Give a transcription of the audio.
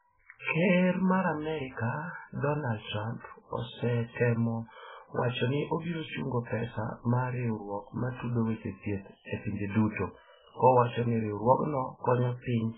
Ker mar Amerika, Donald Trump osetemo wacho ni obiro chungo pesa ma riwruok ma tudo weche thieth e pinje duto , kowacho ni riwruogno konyo piny